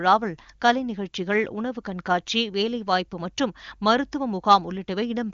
திருவிழாவில் கலை நிகழ்ச்சிகள் உணவு கண்காட்சி வேலைவாய்ப்பு மற்றும் மருத்துவ முகாம் உள்ளிட்டவை